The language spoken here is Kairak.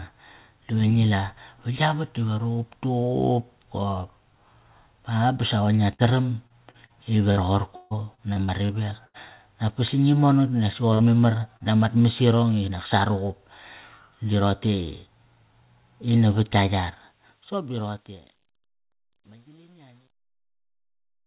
Dive ngi la, ve gia vat tiva ruqup tuqup kop pa ba sa qoi ngia taram ive roqorko nama ravek. Da pa si ngi monak di qoir memar namat mas irong i nak sa ruqup. Di rote i, i navat tka yar Soqop di roqote, ma gialini ani Ma